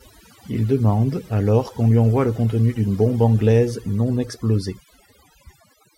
Il demande alors qu'on lui envoie le contenu d'une bombe anglaise non explosée.